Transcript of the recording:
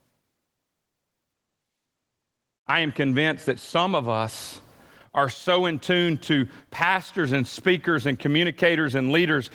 I am convinced that some of us are so in tune to pastors and speakers and communicators and leaders